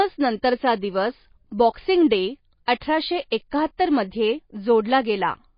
नंतरचा दिवस, Boxing Day, अठराशे एक्काहत्तर मध्ये जोडला गेला.